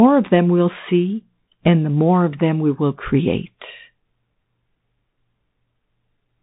more of them we'll see and the more of them we will create.